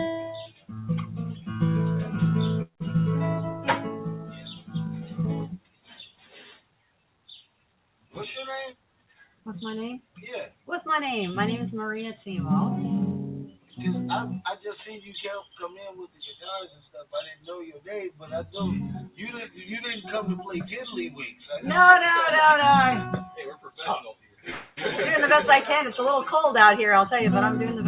What's your name? What's my name? Yeah. What's my name? My name is Marija Temo. Cause I, I just seen you come in with the guitars and stuff. I didn't know your name, but I know you didn't. You didn't come to play tiddly weeks. No, no, no, no. Hey, we're professionals here. I'm doing the best I can. It's a little cold out here, I'll tell you, but I'm doing the